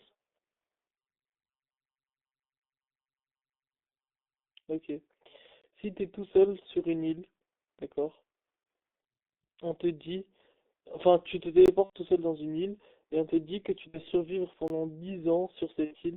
Ok. Si t'es tout seul sur une île, d'accord, on te dit Enfin, tu te téléportes tout seul dans une île et on te dit que tu survivre pendant 10 ans sur cette île.